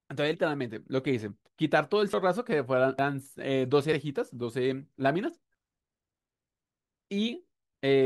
Entonces, literalmente, lo que hice, quitar todo el cielo raso, que fueran, eran eh, 12 tejitas, doce láminas, Y eh,